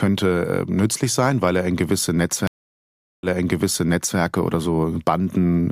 könnte äh, nützlich sein, weil er in gewisse Netzwerke oder so Banden,